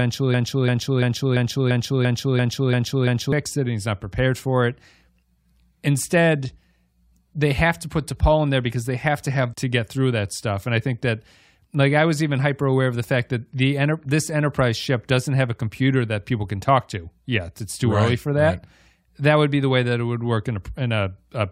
fix it and he's not prepared for it. Instead, they have to put T'Pol in there because they have to have to get through that stuff. And I think that like I was even hyper aware of the fact that the enter- this enterprise ship doesn't have a computer that people can talk to yet. It's too right, early for that. Right. That would be the way that it would work in a in a, a